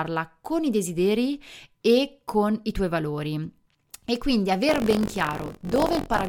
con i desideri e con i tuoi valori. E quindi aver ben chiaro dove il